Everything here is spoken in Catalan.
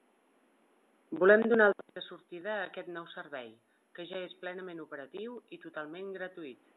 Volem donar el tret de sortida a aquest nou servei, que ja és plenament operatiu i totalment gratuït.